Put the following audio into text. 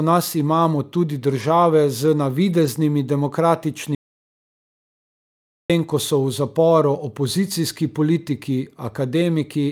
nas imamo tudi države z navideznimi demokratičnimi medtem ko so v zaporu opozicijski politiki, akademiki